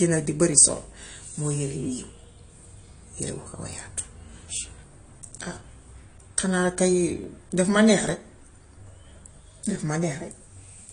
gen a di bari sol mooy yëre yu hiw, yëre bu xaw a yaatu xanaa kay daf ma neex rekk daf ma neex rekk.